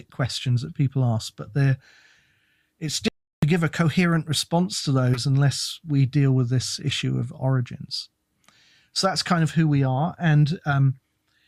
questions that people ask, but they're, it's to give a coherent response to those unless we deal with this issue of origins. So that's kind of who we are. And um,